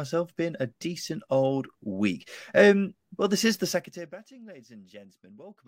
myself. Been a decent old week. Um, well, this is the Second Tier Betting, ladies and gentlemen. Welcome